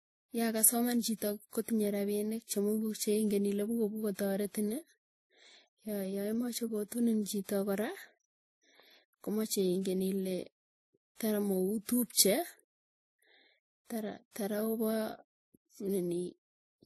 yakasoman chito kotinye rapinik, chemuku cheingen ile puko puko taretini, yo yoimache kotunin chito kora komache ingen ile tara mautupche tara tara opa nini